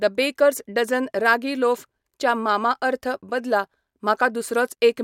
the Baker's Dozen ragi loaf च्या Mamaearth बदला म्हाका दुसरोच एक